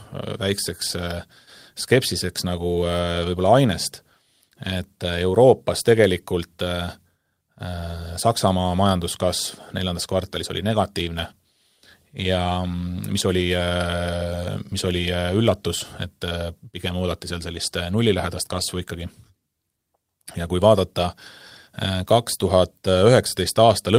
väikseks skepsiseks nagu võib-olla ainest, et Euroopas tegelikult Saksamaa majanduskasv neljandas kvartalis oli negatiivne ja mm, mis oli, äh, mis oli äh, üllatus, et äh, pigem oodati seal sellist nullilähedast kasvu ikkagi. ja kui vaadata kaks tuhat üheksateist aasta